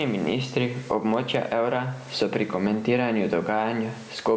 ministri območja evra so pri komentiranju dogajanja